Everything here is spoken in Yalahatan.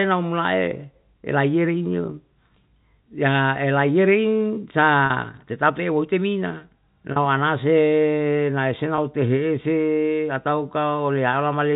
nai mula'e elaiyeri in yo. Ya elaiyeri in sa tetapi oitewoti mina, lau anase na ese'e nau tehe ese, ataukah oleyalo lama